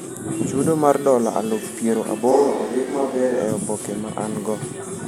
"chudo mar dola aluf piero aboro ondik maber e oboke ma ango,"